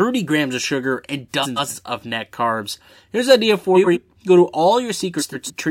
grams of sugar, and dozens of net carbs. Here's an idea for you Go to all your secret st- treat